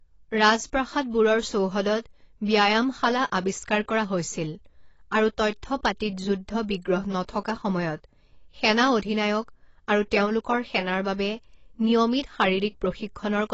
ৰাজপ্ৰাসাদবোৰৰ চৌহদত ব্যায়ামশালা আৱিষ্কাৰ কৰা হৈছিল আৰু তথ্য পাতিত যুদ্ধ বিগ্ৰহ নথকা সময়ত সেনা অধিনায়ক আৰু তেওঁলোকৰ সেনাৰ বাবে নিয়মিত শাৰীৰিক প্ৰশিক্ষণৰ